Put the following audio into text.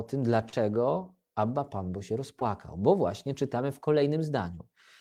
tym, dlaczego Abba Pambo się rozpłakał. Bo właśnie czytamy w kolejnym zdaniu.